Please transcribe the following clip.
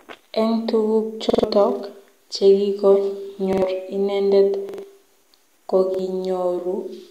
Eng tuguk choto chegikonyor inendet kokinyoru